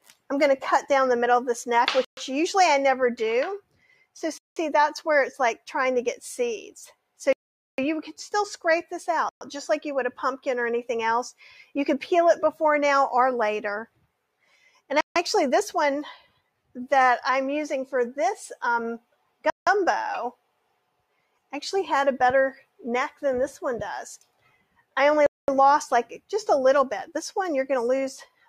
I'm going to cut down the middle of this neck, which usually I never do. So see, that's where it's like trying to get seeds. So you could still scrape this out just like you would a pumpkin or anything else. You could peel it before now or later. And actually, this one that I'm using for this um, gumbo actually had a better neck than this one does. I only lost like just a little bit. This one, you're going to lose